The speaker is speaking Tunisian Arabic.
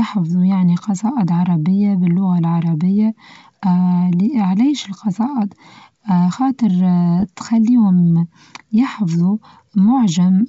يحفظوا يعني قصائد عربية باللغة العربية اه لإعلاش الخصائات اه خاطر تخليهم يحفظروا معجم